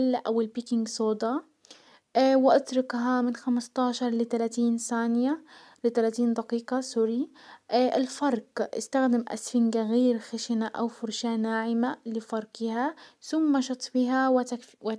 او البيكنج صودا، واتركها من خمسةعشر لتلاتين سانية، لتلاتين دقيقة سوري، الفرق استخدم اسفنجة غير خشنة او فرشاة ناعمة لفركها، سم شطف